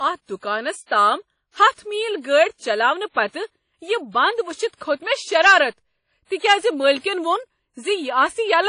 اتھ دُکانس تام ہتھَ میل گٲڑۍ چللاونہٕ پتہٕ یہ بنٛد وٕچھتھ کھوٚت مےٚ شرارتھ تکیاز مٲلکن ووٚن ز یہ آسہ یلے۔